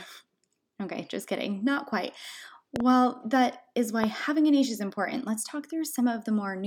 Okay, just kidding. Not quite. Well, that is why having a niche is important. Let's talk through some of the more